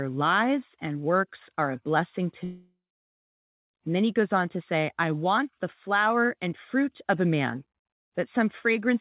lives and works are a blessing to And then he goes on to say, I want the flower and fruit of a man, that some fragrance